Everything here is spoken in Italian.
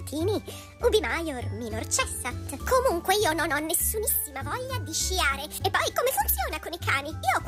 latini, ubi maior minor cessat. Comunque io non ho nessunissima voglia di sciare. E poi come funziona con i cani? Io ho